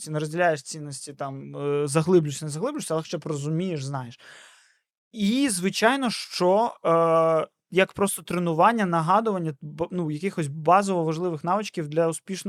не розділяєш цінності, там е, заглиблюєшся, не заглиблюєшся, але хоча б розумієш, знаєш. І, звичайно, що. Е, як просто тренування, нагадування ну, якихось базово важливих навичків для успішного